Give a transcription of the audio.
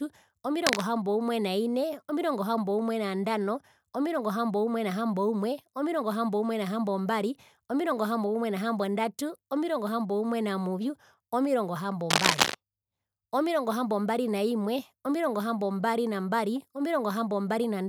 Omirongo hamboumwe naine. Omirongo hamboumwe nandano, omirongo namboumwe nahamboumwe. Omirongo hamboumwe nahambombari. Omirongo hamboumwe nahambondandatu, omirongo hamboumwe namuvju, omirongo hambombari, omirongo hambombari naimwe. Omirongo hambombari nambari. Omirongo hambombari